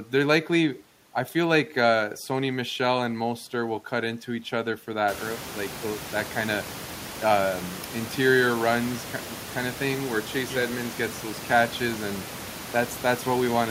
they're likely. I feel like uh, Sony Michel and Mostert will cut into each other for that, like the, that kind of um, interior runs kind of thing, where Chase yeah. Edmonds gets those catches, and that's that's what we want